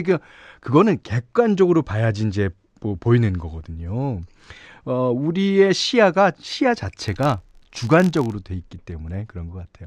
그 그거는 객관적으로 봐야지 이제 뭐 보이는 거거든요. 어, 우리의 시야가 시야 자체가 주관적으로 돼 있기 때문에 그런 것 같아요.